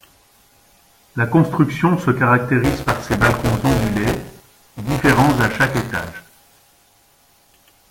La construction se caractérise par ses balcons ondulés, différents à chaque étage.